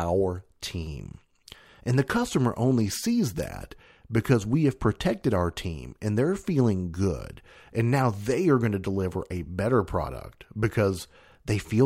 our team. And the customer only sees that because we have protected our team and they're feeling good. And now they are going to deliver a better product because they feel